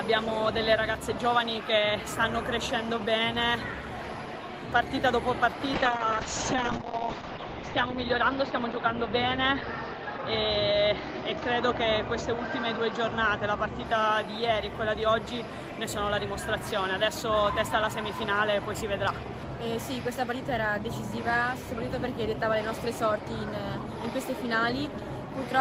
abbiamo delle ragazze giovani che stanno crescendo bene partita dopo partita siamo, stiamo migliorando, stiamo giocando bene e, e, credo che queste ultime due giornate, la partita di ieri e quella di oggi, ne sono la dimostrazione. Adesso testa alla semifinale e poi si vedrà. Eh sì, questa partita era decisiva soprattutto perché dettava le nostre sorti in, in queste finali.